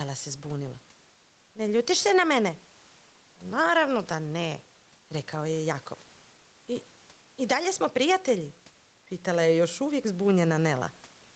Nela se zbunila. Ne ljutiš se na mene? Pa naravno da ne, rekao je Jakov. I, i dalje smo prijatelji? Pitala je još uvijek zbunjena Nela.